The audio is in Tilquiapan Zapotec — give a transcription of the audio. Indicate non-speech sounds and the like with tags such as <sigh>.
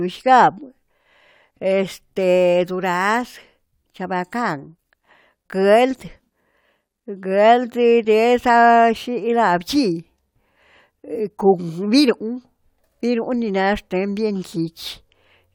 yooshgab, este doraz, chabakan, gueꞌəld'g, gueꞌldə de zashirabchi, <hesitation> kon binoꞌn bironni axte byenkich,